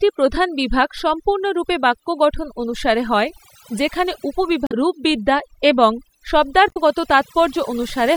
প্রধান বিভাগ সম্পূর্ণরূপে বাক্য গঠন অনুসারে হয়, যেখানে উপবিভাগগুলি রূপবিদ্যা এবং শব্দার্থগত তাৎপর্য অনুসারে